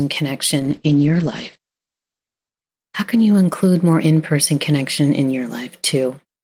connection in your life? How can you include more in person connection in your life too?